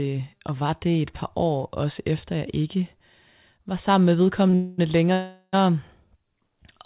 det, og var det et par år, også efter jeg ikke var sammen med vedkommende længere.